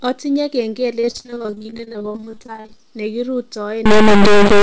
otinye kengelet negoginde nebo mutai negirutoen en indegeit